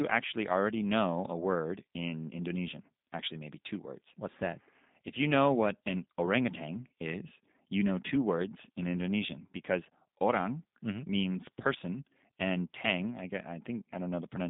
actually already know a word in Indonesian actually maybe two words. What's that? If you know what an orangutan is, you know two words in Indonesian because orang mm-hmm. means person and tang, I, get, I think, I don't know the